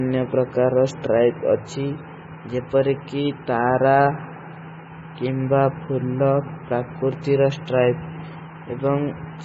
ପ୍ରାକାରା ସ୍ଟ୍ରାଇଫ ଅଚୀ। ଜେ ପର ଏକୀ ତାରା, କିଂବା, ଫୂର୍ଣା, ପ୍ରାକୂର୍ତୀ ରା ସ୍ଟ୍ରାଇଫ ଏବଂ